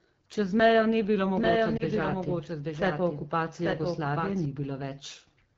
Čez mejo ni bilo mogoče zbežati, saj po okupaciji Jugoslavije ni bilo več.